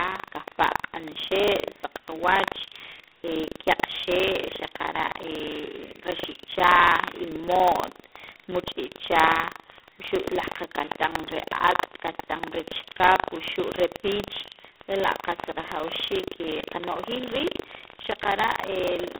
kajpa' q'anxe', saqriwach, kyaq xe' xaqara' rax ichaj, imo't, muuch' ichaj wuxu' laj qakaltan re ak', kaltan re chikap, wuxu' re piich ela' qas rajawxiik qano'jij riij xaqara'